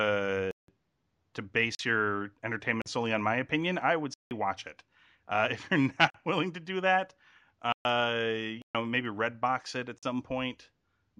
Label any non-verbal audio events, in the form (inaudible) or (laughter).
to to base your entertainment solely on my opinion, I would watch it. Uh, (laughs) if you're not willing to do that, uh, you know, maybe red box it at some point.